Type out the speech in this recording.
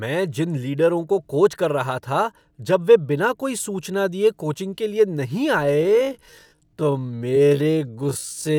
मैं जिन लीडरों को कोच कर रहा था, जब वे बिना कोई सूचना दिए कोचिंग के लिए नहीं आए तो मेरे गुस्से